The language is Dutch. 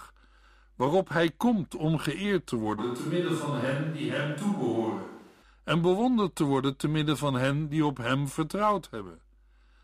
waarop Hij komt om geëerd te worden te midden van hen die Hem toebehoren, en bewonderd te worden te midden van hen die op Hem vertrouwd hebben